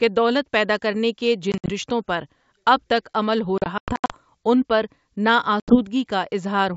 کہ دولت پیدا کرنے کے جن رشتوں پر اب تک عمل ہو رہا تھا، ان پر نا آسو دگی کا اظہار